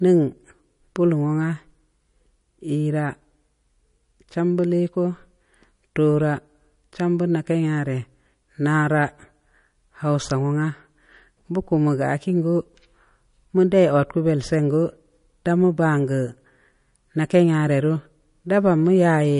nən balu wana'a yera chambə leku tora chambə na kan nyarə nara hausa wanga buku mu akiin gue muudə ɔtt kubə siingue damu bangeu na kəan nyare ru dabbam ma yayee